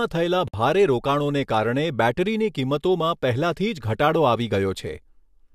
થયેલા ભારે રોકાણોને કારણે બૅટરીની કિંમતોમાં પહેલાથી જ ઘટાડો આવી ગયો છે.